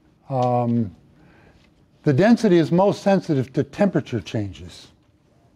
um, the density is most sensitive to temperature changes.